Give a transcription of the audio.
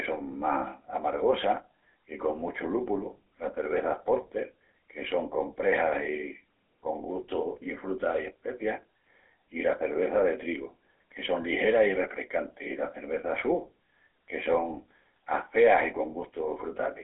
son más amargosas i con muchu lúpulu; las cervezas porter, que son comprexas i con gustu i frutas i especias; las cervezas de trigu, que son ligeras i refrescantis, i las cervezas sour, que son aceas i con gustus frutalis.